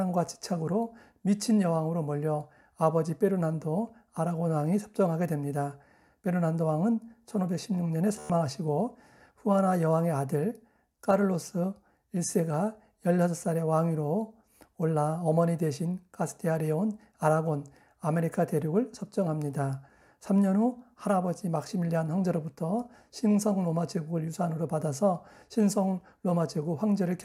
사랑과 집착으로 미친 여왕으로 몰려 아버지 베르난도 아라곤 왕이 섭정하게 됩니다. 베르난도 왕은 1516년에 사망하시고 후아나 여왕의 아들 카를로스 1세가 16살의 왕위로 올라 어머니 대신 카스티아레온, 아라곤, 아메리카 대륙을 섭정합니다. 3년 후 할아버지 막시밀리안 황제로부터 신성 로마 제국을 유산으로 받아서 신성 로마 제국 황제를